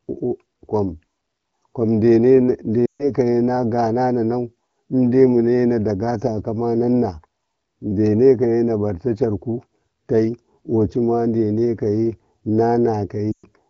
kwam kwam denema dito nato ideina nada gatako nannana denekaye nabarto caraku te ƙochima denekaye nanakaye